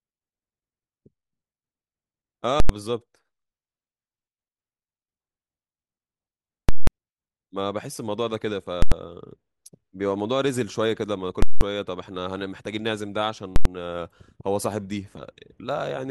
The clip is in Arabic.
اه بالظبط ما بحس الموضوع ده كده ف بيبقى الموضوع رزل شويه كده لما كل شويه طب احنا هن محتاجين نعزم ده عشان آه، هو صاحب دي ف لا يعني